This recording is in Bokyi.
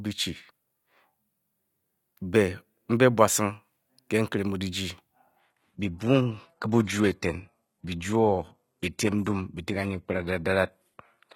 byi-chi be mbe bwasing ke nkere mu dyiji oye-buu ng ke bujiro eten byi-jwo etyem ndum byi-ta kanyi kparadat,